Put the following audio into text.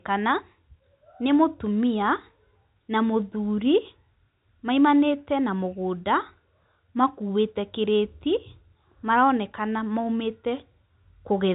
nĩ mũtumia na mũthuri, maimanĩte na mũgũnda, makuwĩte kĩrĩti, maronekana maumĩte kũgetha